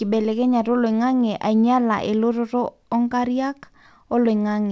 enkibelekenyata oloingange ainyiala elototo ongariak, oloingange